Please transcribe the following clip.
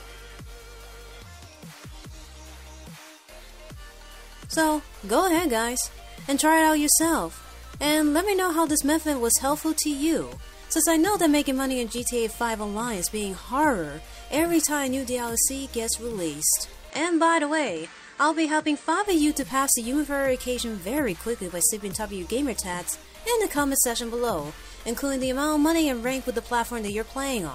So go ahead guys and try it out yourself and let me know how this method was helpful to you since I know that making money in GTA 5 Online is being harder every time new DLC gets released. And by the way, I'll be helping 5 of you to pass the unifier occasion very quickly by slipping top of your gamer tags in the comment section below, including the amount of money and rank with the platform that you're playing on.